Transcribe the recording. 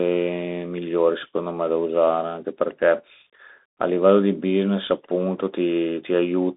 dei migliori, secondo me, da usare, anche perché a livello di business, appunto, ti, ti aiuta